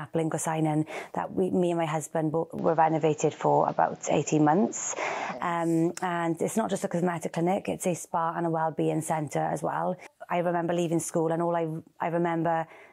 chapel in Gorseinon that we, me and my husband were renovated for about 18 months. Yes. Um, and it's not just a cosmetic clinic, it's a spa and a well-being centre as well. I remember leaving school and all I, I remember